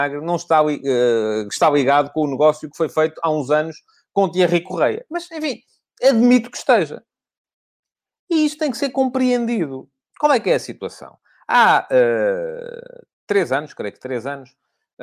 não está, está ligado com o negócio que foi feito há uns anos com o Thierry Correia. Mas, enfim, admito que esteja. E isto tem que ser compreendido. Como é que é a situação? Há uh, três anos, creio que três anos,